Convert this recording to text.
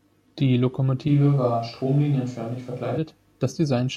Die Lokomotive war stromlinienförmig verkleidet, das Design